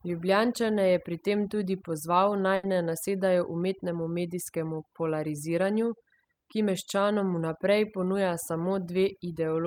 Ljubljančane je pri tem tudi pozval, naj ne nasedajo umetnemu medijskemu polariziranju, ki meščanom vnaprej ponuja samo dve